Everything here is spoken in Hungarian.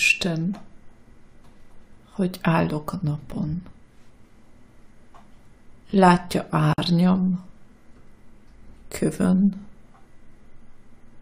Isten, hogy állok a napon. Látja árnyam, kövön,